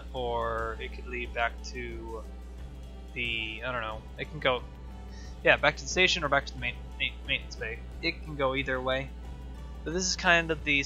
or it could lead back to the, I don't know, it can go, yeah, back to the station or back to the main, main, maintenance bay. It can go either way. But this is kind of the